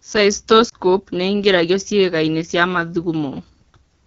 Cystoscope nĩ ĩingĩragio ciĩga-inĩ cia mathugumo.